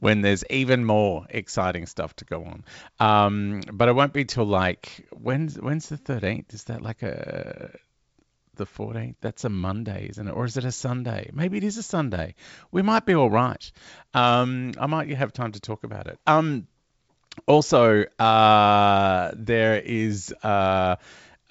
when there's even more exciting stuff to go on. Um, but it won't be till like when's when's the 13th? Is that like a the 14th. That's a Monday, isn't it? Or is it a Sunday? Maybe it is a Sunday. We might be all right. Um, I might have time to talk about it. Um, also, uh, there is. Uh,